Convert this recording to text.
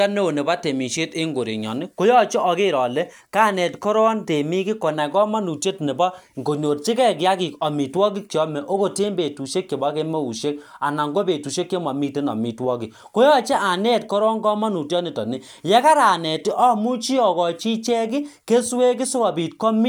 neo nebo temishet eng' korenyon koyochei ager ale kanet koron temik konai kamanutiet nebo konyorchingein kiyakik omitwokik cheomei akot eng' betushek chebo kemeushiek anan ko betushek chemamiten omitwokik koyochei anet koron kamanutyionito yekaranet amuchi akochi icheg keswek sikobit komin